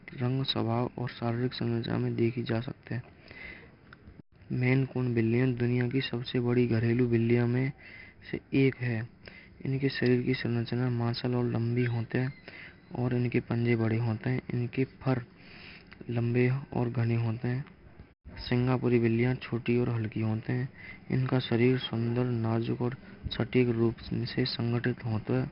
का रंग स्वभाव और शारीरिक संयोजन में देख जा सकते हैं। मैंकुंड बिलिया दुनिया की सबसे बड़ी घरेलू बिल्लियों में एक है। इनके शरीर की रचना मसल और लंबी होती है और उनके पंजे बड़े होते हैं इनके दूर लंबे और घने होते हैं। सिंगापुर बिल्लियाँ छोटी और हल्की होती हैं इनका शरीर सुंदर नाजुक और सातिक रूप से संगत होता